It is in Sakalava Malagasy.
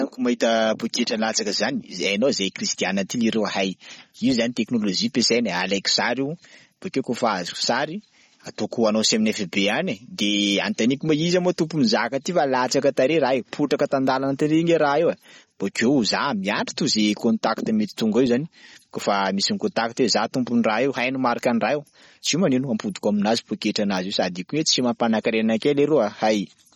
zany ko mahita poketra latsaka zany hainao zahay kristiana ty leroa, hay! Io zany teknôlôjia mpesaina e, alaiko sary io bôkeo kaofa azoko sary ataoko annonce amy FB ane de anontaniko hoe iza moa tompon'ny zaka ty fa latsaka tary raha io, potraka tan-dàlana tary nge raha io e? Bôkeo za miandry to zay contact mety tonga eo zany kaofa misy micontact hoe za tompon'ny raha io hainy marikan'ny raha io, tsy manino ampodiko aminazy poketranazy io sady io koa e tsy mampanan-karena akay leroa hay.